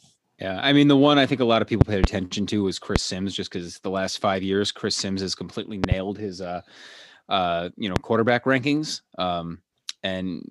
Yeah, I mean the one I think a lot of people paid attention to was Chris Simms, just because the last five years Chris Simms has completely nailed his, uh, uh, you know, quarterback rankings. Um, and